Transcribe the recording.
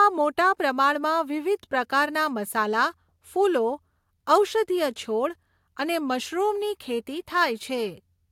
મોટા પ્રમાણમાં વિવિધ પ્રકારના મસાલા, ફૂલો, ઔષધીય છોડ અને મશરૂમની ખેતી થાય છે.